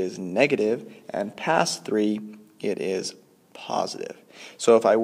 is negative. And past 3, it is positive. So if I